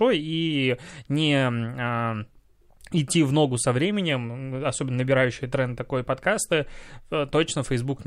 и не... А идти в ногу со временем, особенно набирающий тренд такой подкасты, э, точно Facebook